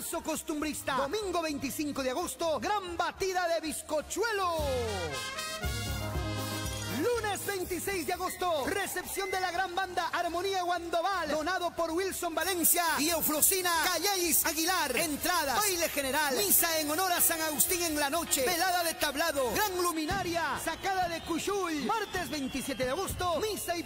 costumbrista, domingo 25 de agosto, gran batida de bizcochuelo. Lunes 26 de agosto, recepción de la gran banda Armonía Guandoval, donado por Wilson Valencia y Eufrosina Calláis Aguilar. ENTRADA baile general, misa en honor a San Agustín en la noche, velada de tablado, gran luminaria, sacada de Cuyul. Martes 27 de agosto, misa y